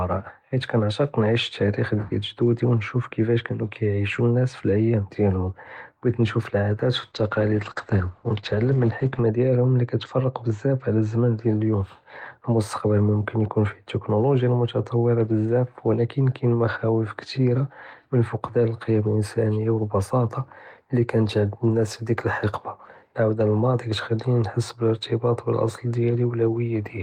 חית כנעשק נعيش תאריח דיאל ג'דודי ונשוף כיפאש קנו קיַעישו נאס פי איימ דיאלهم, بغית נשוף אלעאדות ואלתקאליד לקדם ונתעלם מן אלחכמה דיאלهم לי כתפרק בזאף עלא זמן דיאל אליום. אלמוסתקבל מוכנ יכון פיה טכנולוגיה אלמתطورة בזאף ולקין קאין מחרות כתרה מן פקדאן ללקים אלאנסאניה ואלבסاطة לי קנת ענד נאס פי דיאק אלחקה, אלאועודה למאדי לי תח'ליני נחתס בארתבט פלסל דיאלי ואלהוידיה